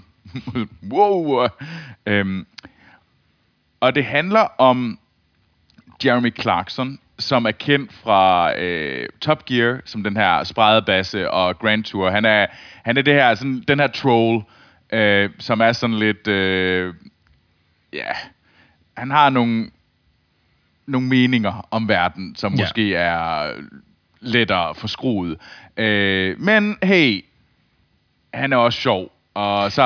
wow! Øhm, og det handler om Jeremy Clarkson, som er kendt fra øh, Top Gear, som den her basse og Grand Tour. Han er, han er det her, sådan, den her troll, øh, som er sådan lidt... Øh, ja, yeah. han har nogle, nogle meninger om verden, som yeah. måske er lettere forskruet. Øh, men hey, han er også sjov, og så